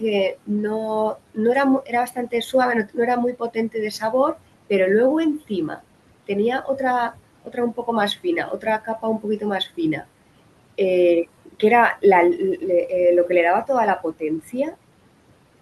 que no, no era, mu- era bastante suave, no, no era muy potente de sabor, pero luego encima tenía otra, otra un poco más fina, otra capa un poquito más fina, eh, que era la- le- eh, lo que le daba toda la potencia.